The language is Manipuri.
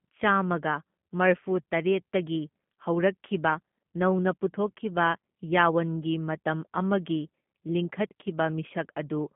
ꯆꯥꯝꯃꯒ ꯃꯔꯐꯨꯇꯔꯦꯠꯇꯒꯤ ꯍꯧꯔꯛꯈꯤꯕ ꯅꯧꯅ ꯄꯨꯊꯣꯛꯈꯤꯕ ꯌꯋꯟꯒꯤ ꯃꯇꯝ ꯑꯃꯒꯤ ꯂꯤꯡꯈꯠꯈꯤꯕ ꯃꯤꯁꯛ ꯑꯗꯨ